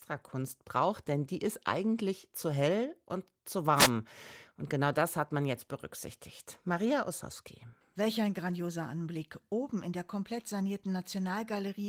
Kunst braucht, denn die ist eigentlich zu hell und zu warm. Und genau das hat man jetzt berücksichtigt. Maria Ossowski. Welch ein grandioser Anblick. Oben in der komplett sanierten Nationalgalerie,